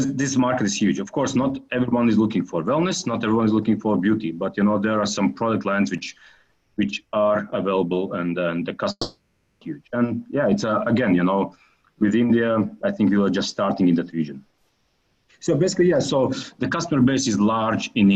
this market is huge. Of course, not everyone is looking for wellness, not everyone is looking for beauty, but you know there are some product lines which which are available and, and the customer huge. And yeah, it's a, again, you know, with India, I think we were just starting in that region. So basically, yeah, so the customer base is large in